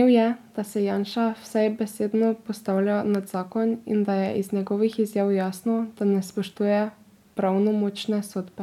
je, da se Janša vsaj besedno postavlja nad zakon in da je iz njegovih izjav jasno, da ne spoštuje pravnomočne sodbe.